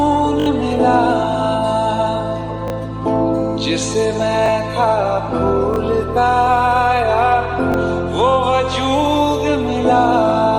मिला जिसे मैं था भूल पाया वो वजूद मिला